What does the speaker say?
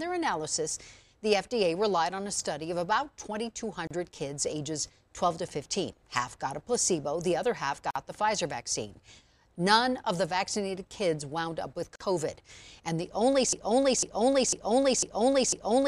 their analysis, the FDA relied on a study of about 2,200 kids ages 12 to 15. Half got a placebo, the other half got the Pfizer vaccine. None of the vaccinated kids wound up with COVID. And the only side